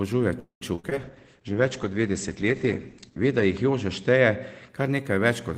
obožuje Čuke že več kot dve desetletji, ve, da jih Jože šteje kar nekaj več kot